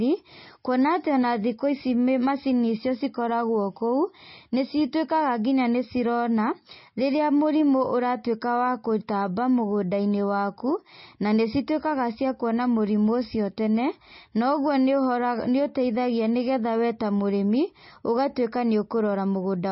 kwona atĩ thikũ ici macini icio cikoragwo kũu, nĩ cituĩkaga nginya nĩ cirona rĩrĩa mũrimũ ũratuĩka wa gũtamba mũgũnda-inĩ waku na nĩ cituĩkaga wa kwona mũrimũ ũcio tene nogwo nĩ gũteithagia ũrĩmi ũgatuĩka nĩ ũkũrora mũgũnda